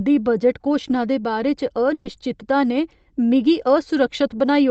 budget घोशना दे बारे च अनिश्चितता ने मिगी असुरक्षत बनाई